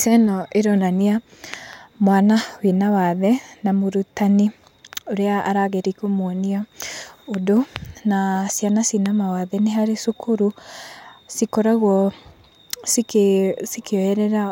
ĩno ĩronania mwana wĩna wathe na mũrutani ũrĩa arageria kũmuonia ũndũ na ciana ciĩ na mawathe nĩ harĩ cukuru cikoragwo cikĩoyerera